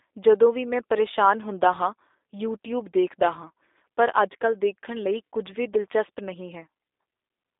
ਜਦੋਂ ਵੀ ਮੈਂ ਪਰੇਸ਼ਾਨ ਹੁੰਦਾ ਹਾਂ, ਯੂਟਿਊਬ ਦੇਖਦਾ ਹਾਂ ਪਰ ਅੱਜਕੱਲ੍ਹ ਦੇਖਣ ਲਈ ਕੁੱਝ ਵੀ ਦਿਲਚਸਪ ਨਹੀਂ ਹੈ